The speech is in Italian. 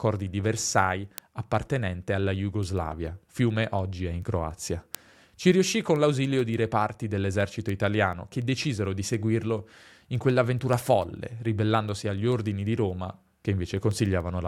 accordi di Versailles appartenente alla Jugoslavia, fiume oggi è in Croazia. Ci riuscì con l'ausilio di reparti dell'esercito italiano, che decisero di seguirlo in quell'avventura folle, ribellandosi agli ordini di Roma, che invece consigliavano la